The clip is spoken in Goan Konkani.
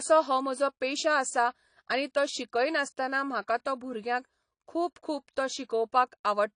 असो हो म्हजो पेशा आसा आनी तो शिकयतासतना म्हाका तो भुरग्यांक खूब खूब तो शिकोवपाक आवडटा.